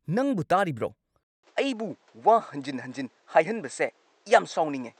ꯅꯪꯕꯣ ꯇꯥꯔꯤꯕ꯭ꯔꯣ? ꯑꯩꯕꯨ ꯋꯥ ꯍꯟꯖꯤꯟ ꯍꯟꯖꯤꯟ ꯍꯥꯏꯍꯟꯕꯁꯦ ꯌꯥꯝ ꯁꯥꯎꯅꯤꯡꯉꯦ꯫